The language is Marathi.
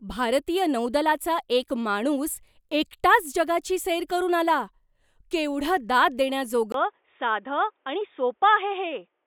भारतीय नौदलाचा एक माणूस एकटाच जगाची सैर करून आला. केवढं दाद देण्याजोगं, साधं आणि सोपं आहे हे!